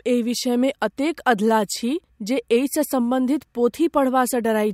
एहि विषयमे एतेक अधलाह छी जे एहिसँ सम्बन्धित पोथी पढ़बासँ डरैत